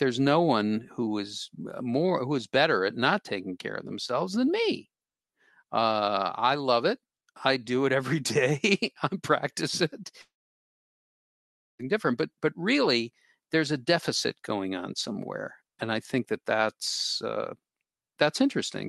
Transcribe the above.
there's no one who is uh, more, who is better at not taking care of themselves than me. Uh, I love it. I do it every day. I practice it. something different. But but really, there's a deficit going on somewhere, and I think that that's uh, that's interesting.